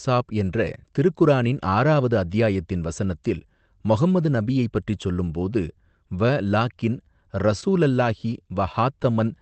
அஹ்ஸாப் என்ற திருக்குரானின் ஆறாவது அத்தியாயத்தின் வசனத்தில், முஹம்மது நபியைப் பற்றிச் சொல்லும்போது, வ லா கின் ரஸூலல்லாஹி வஹாத்தமன்